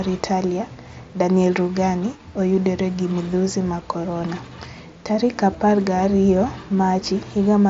Italia Daniele Ruganioyudore gi midhusi mar corona.12 Machi